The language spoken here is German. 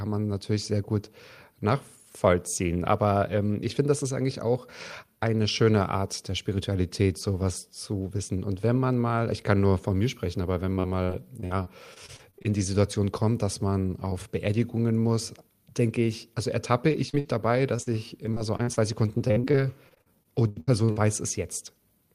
kann man natürlich sehr gut nachvollziehen. Aber ähm, ich finde, das ist eigentlich auch eine schöne Art der Spiritualität, sowas zu wissen. Und wenn man mal, ich kann nur von mir sprechen, aber wenn man mal ja, in die Situation kommt, dass man auf Beerdigungen muss, denke ich, also ertappe ich mich dabei, dass ich immer so ein, zwei Sekunden denke, oh, die Person weiß es jetzt.